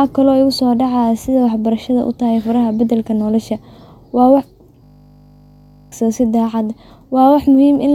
kale oo maskaxda iigu soo dhacaya sida waxbarashadu u tahay furaha beddelka nolosha, adeegsado si daacad ah. Sawirkan waa cashar in